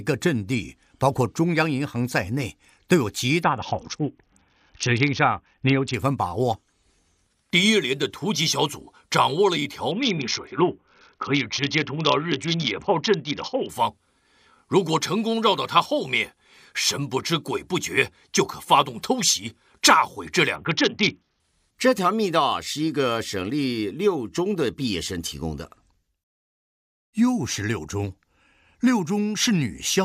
各阵地，包括中央银行在内，都有极大的好处。执行上你有几分把握？”第一连的突击小组掌握了一条秘密水路，可以直接通到日军野炮阵地的后方。如果成功绕到他后面，神不知鬼不觉，就可发动偷袭，炸毁这两个阵地。这条密道是一个省立六中的毕业生提供的。又是六中，六中是女校